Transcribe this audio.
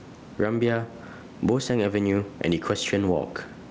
Rumbia Bo Seng Avenue and Equestrian Walk